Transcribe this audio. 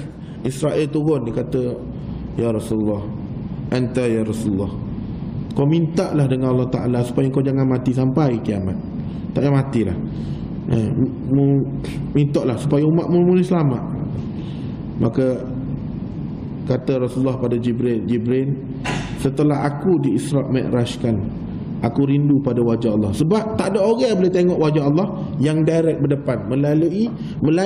Israel turun dia kata ya Rasulullah anta ya Rasulullah kau mintalah dengan Allah Taala supaya kau jangan mati sampai kiamat. Tak payah matilah. Eh, mintalah supaya umatmu boleh selamat. Maka kata Rasulullah pada Jibril, Jibril setelah aku di Isra' Mi'raj kan, aku rindu pada wajah Allah sebab tak ada orang yang boleh tengok wajah Allah yang direct berdepan melalui melainkan